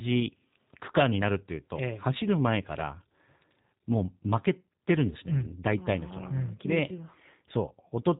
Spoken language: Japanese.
じ区間になるっていうと、ええ、走る前からもう負けてるんですね、うん、大体の人が。でそう一